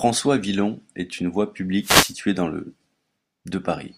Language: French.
François-Villon est une voie publique située dans le de Paris.